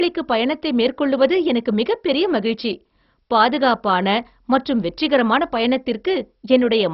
பயணத்தை மேற்கொள்ளுவது எனக்கு மிகப்பெரிய மகிழ்ச்சி. பாதுகாப்பான மற்றும் வெற்றிகரமான பயணத்திற்கு என்னுடைய